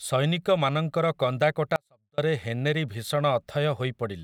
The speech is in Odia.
ସୈନିକମାନଙ୍କର କନ୍ଦାକଟା ଶବ୍ଦରେ ହେନେରୀ ଭୀଷଣ ଅଥୟ ହୋଇପଡ଼ିଲେ